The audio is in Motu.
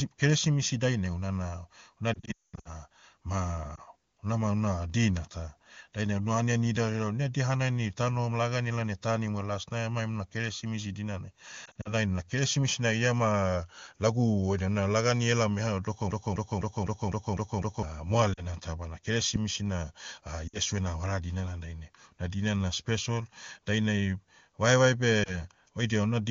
keresimisi dainai una na, una dina na, ma, una ma una dina ta. Dainai unu anian idau eau na dia hanai ni tanohom lagani laonai tanim o las na emaim na keresimisi dinanai. Na dainai na keresimis na iama, lagu, oidam na lagani elaom eha dokom, moalena ta bana keresimisi na iesu ena vara dinana dainai. Una dina na special, dainai, vaevae beh, oidibam na